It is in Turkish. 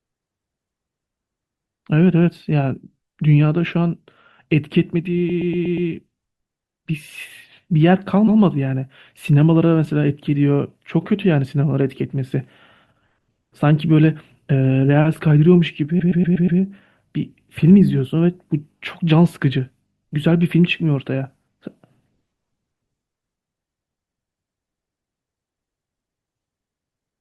Evet evet yani dünyada şu an etki etmediği bir, bir yer kalmadı yani. Sinemalara mesela etki ediyor. Çok kötü yani sinemalara etki etmesi. Sanki böyle e, reels kaydırıyormuş gibi bir film izliyorsun ve bu çok can sıkıcı. Güzel bir film çıkmıyor ortaya.